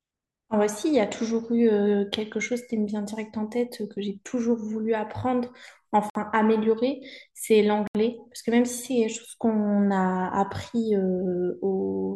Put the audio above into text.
En vrai, si, il y a toujours eu euh, quelque chose qui me vient direct en tête, euh, que j'ai toujours voulu apprendre, enfin améliorer, c'est l'anglais. Parce que même si c'est quelque chose qu'on a appris euh, au,